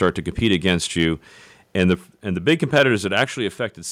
start to compete against you and the and the big competitors that actually affected Sears